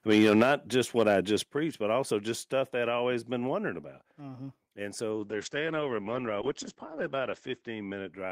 I mean, you know, not just what I just preached, but also just stuff that I'd always been wondering about. Uh-huh. And so they're staying over in Monroe, which is probably about a 15 minute